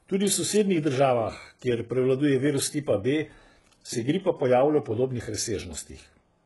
Tudi v sosednjih državah, kjer prevladuje virus tipa B, se gripa pojavlja v podobnih razsežnostih.